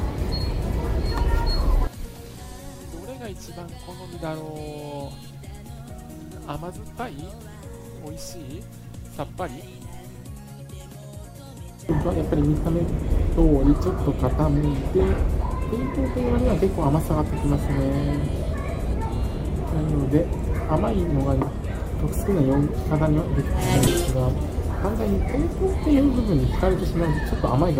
どれが一番好みだろう甘酸っぱい美味しいさっぱりはやっぱり見た目通りちょっと傾いて天候という割には結構甘さがってきますねなので甘いのが得好きな方にはできていんですが反対に天候っていう部分に惹かれてしまうとちょっと甘いか